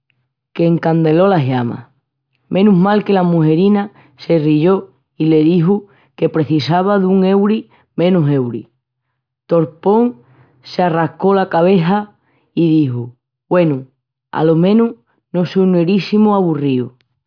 qu'encandeló las llamas. Menus mal que la mugerina se riyó i le dixu que precisava dun euri menus euri. Torpón s'arrascó la cabeça i dixu: Güenu, alo menus no só un euríssimu aburríu!